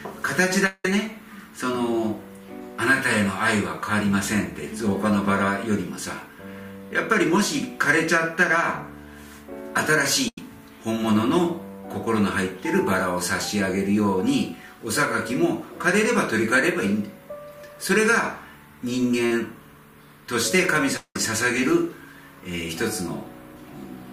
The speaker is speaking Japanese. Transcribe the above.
形だねそのあなたへの愛は変わりませんって他のバラよりもさやっぱりもし枯れちゃったら新しい本物の心の入ってるバラを差し上げるようにお榊も枯れれば取り替えればいいんだそれが人間として神様に捧げる、えー、一つの、